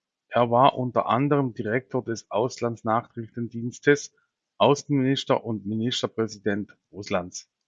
Er war unter anderem Direktor des Auslandsnachrichtendienstes, Außenminister und Ministerpräsident Russlands.